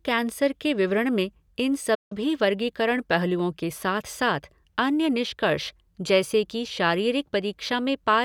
cancer के विवरण में इन सभी वर्गीकरण पहलुओं के साथ साथ अन्य निष्कर्ष, जैसे कि शारीरिक परीक्षा में पाए